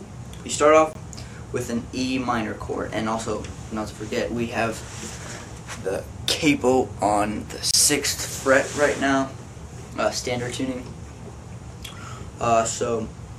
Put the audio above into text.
you start off with an E minor chord. And also, not to forget, we have the capo on the 6th fret right now, uh, standard tuning. Uh, so,